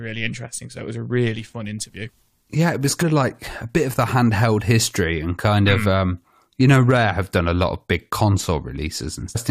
really interesting. So it was a really fun interview. Yeah, it was kind of like a bit of the handheld history and kind of. Mm. Um, you know, Rare have done a lot of big console releases and interesting